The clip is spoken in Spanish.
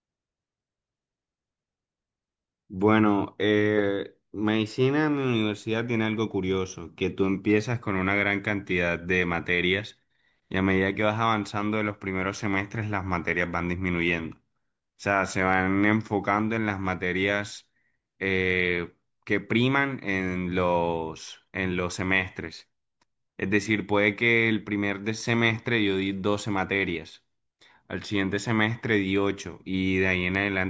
Bueno, eh, medicina en mi universidad tiene algo curioso, que tú empiezas con una gran cantidad de materias y a medida que vas avanzando en los primeros semestres las materias van disminuyendo. O sea, se van enfocando en las materias eh, que priman en los, en los semestres. Es decir, puede que el primer de- semestre yo di 12 materias al siguiente semestre di 8 y de ahí en adelante